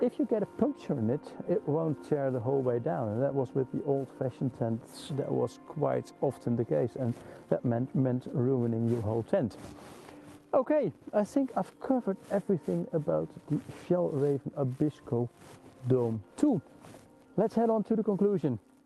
if you get a puncture in it, it won't tear the whole way down. And that was with the old-fashioned tents, that was quite often the case, and that meant, meant ruining your whole tent. Okay, I think I've covered everything about the Shell Raven Abisko Dome 2. Let's head on to the conclusion.